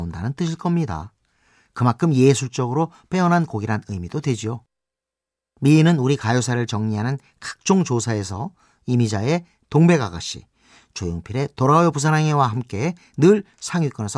나온다는 뜻일 겁니다. 그만큼 예술적으로 빼어난 곡이란 의미도 되지요. 미인은 우리 가요사를 정리하는 각종 조사에서 이미자의 동백아가씨, 조용필의 돌아와요 부산항해와 함께 늘 상위권에서